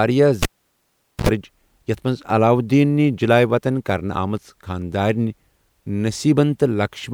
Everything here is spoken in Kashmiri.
واریاہ دَرٕج، یتھ منٛز علاودیٖن نہِ جلاے وطن کرنہٕ آمٕژ خانٛداریٚنہِ نٔصیٖبن تہٕ لَکشمَن